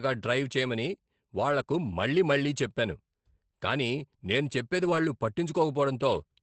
drive చేయమని వాళ్ళకు మళ్ళీమళ్ళీ చెప్పాను, కానీ నేను చెప్పేది వాళ్ళు పట్టించుకోకపోవడంతో